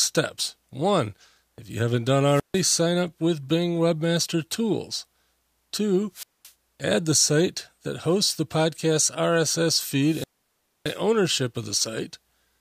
steps. 1 if you haven't done sign up with Bing Webmaster Tools. Two, add the site that hosts the podcast's RSS feed ownership of the site.